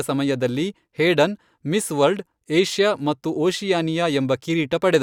ಸಮಯದಲ್ಲಿ Hayden Miss World, Asia ಮತ್ತು Oceania ಎಂಬ ಕಿರೀಟ ಪಡೆದರು.